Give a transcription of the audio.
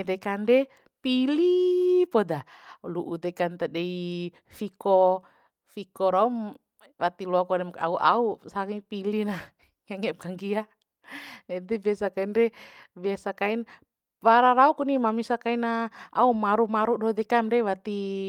dekan de pili poda lu'u dekan ta dei fiko fiko raum wati loa konem ka ao ao susani pili na ngengem ka nggia ede biasa kain re biasa kain pwara rau kuni ma misa kaina au maru maru doho dekam de wati